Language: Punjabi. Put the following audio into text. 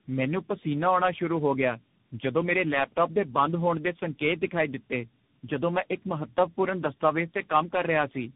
ਮੈਨੂੰ ਪਸੀਨਾ ਆਉਣਾ ਸ਼ੁਰੂ ਹੋ ਗਿਆ ਜਦੋਂ ਮੇਰੇ ਲੈਪਟਾਪ ਦੇ ਬੰਦ ਹੋਣ ਦੇ ਸੰਕੇਤ ਦਿਖਾਈ ਦਿੱਤੇ ਜਦੋਂ ਮੈਂ ਇੱਕ ਮਹੱਤਵਪੂਰਨ ਦਸਤਾਵੇਜ਼ 'ਤੇ ਕੰਮ ਕਰ ਰਿਹਾ ਸੀ।